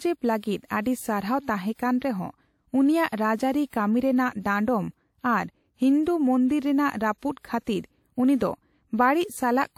ᱞᱟᱹᱜᱤᱫ ᱟᱹᱰᱤ ᱥᱟᱨᱦᱟᱣ ᱛᱟᱦᱮᱸ ᱠᱟᱱ ᱨᱮᱦᱚᱸ; ᱩᱱᱤᱭᱟᱜ ᱨᱟᱡᱽᱟᱹᱨᱤ ᱠᱟᱹᱢᱤ ᱨᱮᱱᱟᱜ ᱰᱟᱸᱰᱚᱢ ᱟᱨ ᱦᱤᱱᱫᱩ ᱢᱚᱱᱫᱤᱨ ᱨᱮᱱᱟᱜ ᱨᱟᱹᱯᱩᱫ ᱠᱷᱟᱹᱛᱤᱨ ᱩᱱᱤ ᱫᱚ ᱵᱟᱹᱲᱤᱡ ᱥᱟᱞᱟᱜ